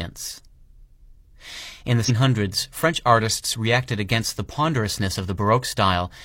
elegance. In the 1700s, French artists reacted against the ponderousness of the Baroque style